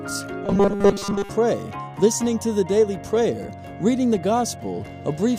a motivation to pray, listening to the daily prayer, reading the gospel, a brief